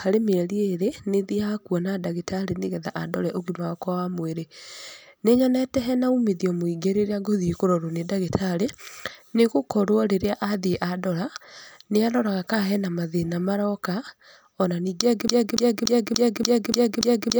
harĩ mĩeri ĩrĩ, nĩ thiaga kuonna ndagĩtarĩ nĩgetha andore ũgima wakwa wa mwĩrĩ. Nĩ nyonete hena umithio mũingĩ rĩrĩa ngũthiĩ kũrorwo nĩ ndagĩtarĩ, nĩgũkorwo rĩrĩa athiĩ andora, nĩ aroraga kana hena mathĩna maroka, ona nĩngĩ angĩmona